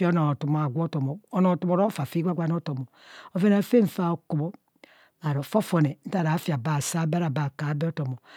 anoo tom o. Bhoven aafen faa ku bho aro fofone nta fe abee kaa bee ara bee saa bee otum o,